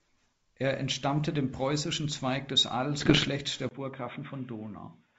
Er entstammte dem preußischen Zweig des Adelsgeschlechts der Burggrafen von Dohna.